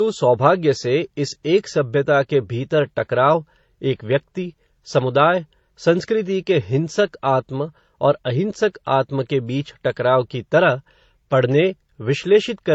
सौभाग्य से, इस एक सभ्यता के भीतर टकराव, एक व्यक्ति, समुदाय, संस्कृति के हिंसक आत्म, और अहिंसक आत्म के बीच टकराव की तरह, पढ़ने विश्लेषित